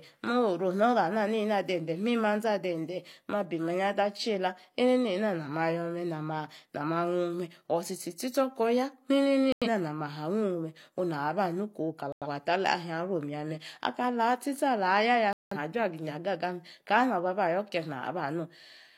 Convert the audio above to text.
maa woru onoro ana neina adende ma wu’ manzi adende ma bimanyi ada tehei la einei nei na ma yoor me. na ma hagung me. awoor tsi tsi tsichoor koor ya nei neinei na maha gung mè na woor aba nu kofi kali afua ta lci ala mi alom yame! alca ha tsi tso aya ya woor ajua grinya agagame. ka na awoor aba nung?